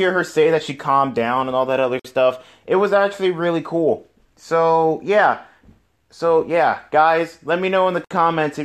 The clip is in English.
hear her say that she calmed down and all that other stuff, it was actually really cool. So, yeah. So, yeah, guys, let me know in the comments if